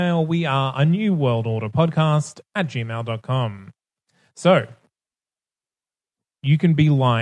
we are a new world order podcast at gmail.com. So you can be like